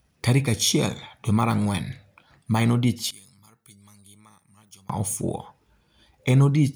Tarik 1 dwe mara ngwen, ma en odiechieng' mar piny mangima mar joma ofuwo - en